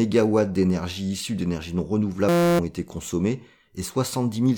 mégawatts d'énergie issue d'énergies non renouvelables été consommés, et 70